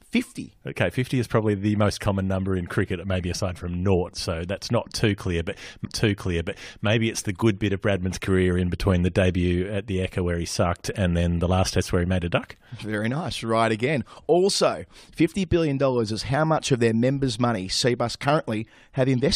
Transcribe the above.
50. Okay, 50 is probably the most common number in cricket, maybe aside from naught, so that's not too clear, but maybe it's the good bit of Bradman's career in between the debut at the Echo where he sucked and then the last test where he made a duck. Very nice, right again. Also, $50 billion is how much of their members' money Cbus currently have invested.